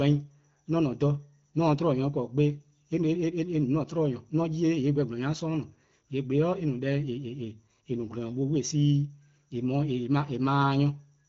gbai 'on :ne 'o dha, :mor 'on se dhih 'tmo, gbe eh no 'an-a' dhih 'tmo :nyor, :mor 'on 'ye-eh :yee' eh gweh nyor-a 'sororn' :nor, :yee' 'gbe-' eh no deh eh no-a :gwlor-nyor dee see :eh 'kpa-a nyor bo.